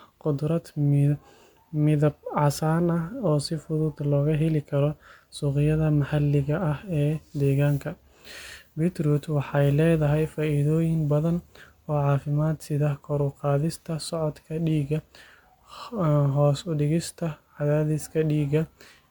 khudrad midab casaan ah oo si fudud looga heli karo suuqyada maxalliga ah ee deegaanka. Beetroot waxay leedahay faa’iidooyin badan oo caafimaad sida kor u qaadista socodka dhiigga, hoos u dhigista cadaadiska dhiigga,